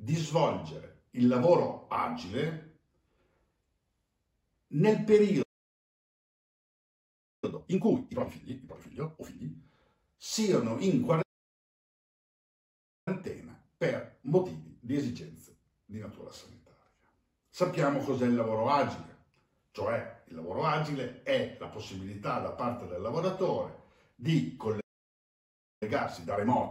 di svolgere il lavoro agile nel periodo in cui i propri figli, il proprio figlio o figli, siano in quarantena per motivi di esigenze di natura sanitaria. Sappiamo cos'è il lavoro agile, cioè il lavoro agile è la possibilità da parte del lavoratore di collegarsi da remoto